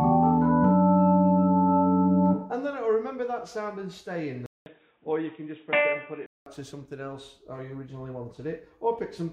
And then it'll remember that sound and stay in there or you can just press it and put it back to something else how you originally wanted it or pick something